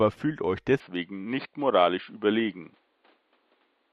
aber fühlt euch deswegen nicht moralisch überlegen.